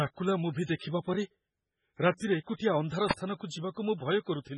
Dracula movie ଦେଖିବା ପରେ, ରାତିରେ ଏକୁଟିଆ ଅନ୍ଧାର ସ୍ଥାନକୁ ଯିବାକୁ ମୁଁ ଭୟ କରୁଥିଲି।